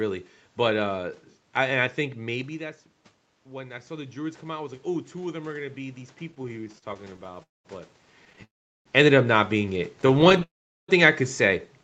really. But uh, I, and I think maybe that's when I saw the Druids come out. I was like, oh, two of them are gonna be these people he was talking about, but ended up not being it. The one thing I could say,